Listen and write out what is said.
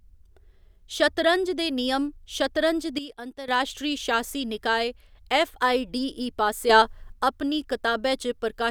शतरंज दे नियम शतरंज दी अंतर्राश्ट्री शासी निकाय, फ.आई. डी. ई. पासेआ अपनी कताबै च प्रकाशत